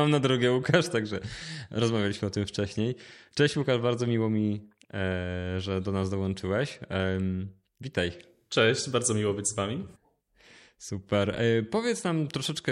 mam na drugie Łukasz, także rozmawialiśmy o tym wcześniej. Cześć Łukasz, bardzo miło mi, e, że do nas dołączyłeś. Witaj. Cześć, bardzo miło być z Wami. Super. E, powiedz nam troszeczkę